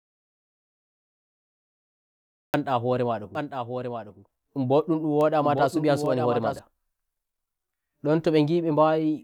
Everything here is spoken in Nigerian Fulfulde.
sai subbanda hore ma fundum boddum ndon wodama ta subi a subani hore madandon tobe ngi mbe bawai